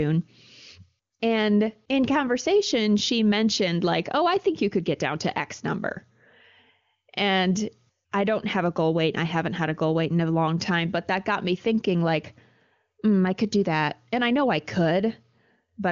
June. And in conversation, she mentioned, like, oh, I think you could get down to X number. And I don't have a goal weight. I haven't had a goal weight in a long time, but that got me thinking, like, mm, I could do that. And I know I could, but